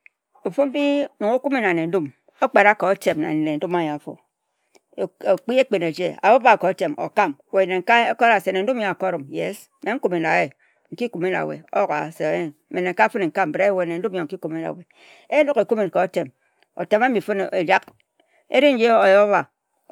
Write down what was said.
Ofu-m-bi oku-ma-na-ne-dum, o-kpet-a-ka-otem na-ne-dum a-yo-a-fo okpi-a-ekpin-eje, a-beb-wa-ka o-tem, o-kam. We nenkae, o-bu-ne-ndum-en-chan-ne a-ko-ru wa, okam na ye. Se nki kum e-na-we. Me nenkae n-kam se we n-ki kume na-we. Enok e-kume ka-otem, erie n-ji oya oba,